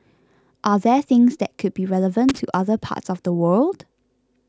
are there things that could be relevant to other parts of the world